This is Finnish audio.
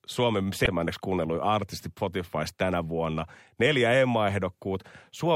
Suomen seitsemänneksi kuunnelluin artisti Spotifys tänä vuonna. Neljä Emma-ehdokkuut. Suomen